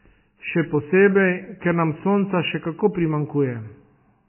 Še posebej, ker nam sonca še kako primanjkuje.